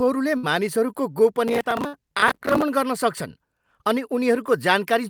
आफूहरूले मानिसहरूको गोपनीयतामा आक्रमण गर्न सक्छन् अनि उनीहरूको जानकारी